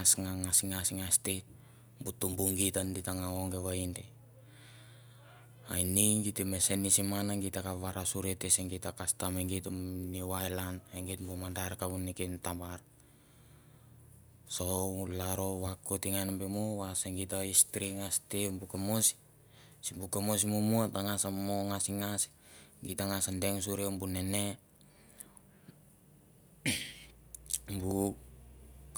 ngas nga ngasngas ngas te. bu tumbu geit git ta nga ong vain. Ai ini geit teme senisim ngan a git ta kap varasuria se geit a kastam e giet new ireland e geit bu madar kavu neken tabar. So u lalro vakoit ngan be mo va se gito history ngas te bu kamois. sim bu kamois bu